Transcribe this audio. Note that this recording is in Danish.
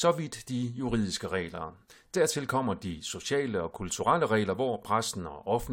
Så vidt de juridiske regler. Dertil kommer de sociale og kulturelle regler, hvor præsten og